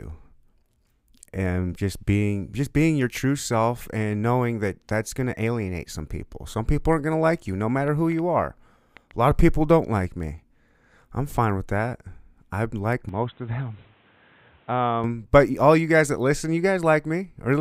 you and just being just being your true self and knowing that that's going to alienate some people. Some people aren't going to like you no matter who you are. A lot of people don't like me. I'm fine with that. I like most of them. Um, but all you guys that listen, you guys like me, or at